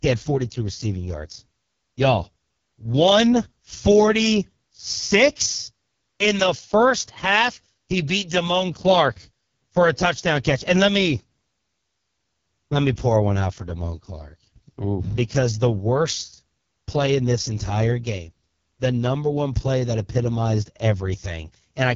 He had 42 receiving yards. Y'all, 146 in the first half. He beat Damone Clark for a touchdown catch. And let me let me pour one out for Damone Clark. Oof. because the worst play in this entire game, the number one play that epitomized everything, and I